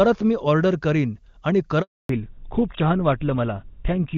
परत मी ऑर्डर करीन आणि करत राहिल खूप छान वाटलं मला थँक्यू